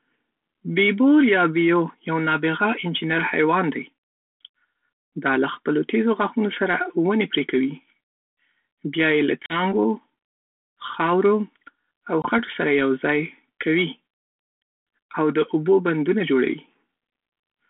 بيبور یا بیو یو نابغه انجنیر حیوان دی. دا له خپلو تېزو غاښونو سره ونې پرې کوي، بیا یې له څانګو، خاورو او خټو سره یو ځای کوي او د اوبو بندونه جوړوي.